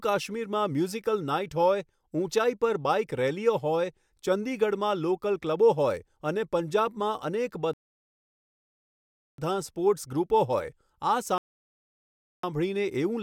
કાશ્મીરમાં musical night હોય, ઊંચાઈ પર બાઇક રેલીઓ હોય, ચંડીગઢમાં લોકલ ક્લબો હોય અને પંજાબમાં અનેક બધાં સ્પૉર્ટ્સ ગ્રૂપો હોય, આ સાંભળીને એવું